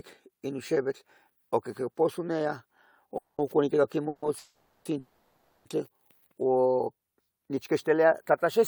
inin xevitl. oc ica quiposuniah u nichquextelea,. tlatlaxixtle